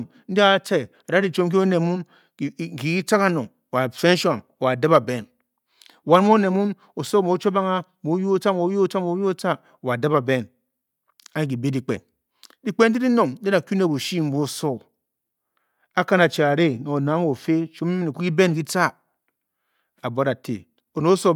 ndiwa atca a-da ri chiom nki oned n ki ki tca kanong wo a-fe nshuam wo a-dim a-ben wan mu oned muu oso muo- o-chu abang a, mu o-yuu o-tca mu o-yuu. O-tca wo a-dib a-ben anyi ki bi dyikpen-Dyikpen ndi a a da kyu ne bushii mbuu oso, a a kan achi a-re oned amu o-fe chiom emen ndi di ben ditca a-buad á-tè oned oso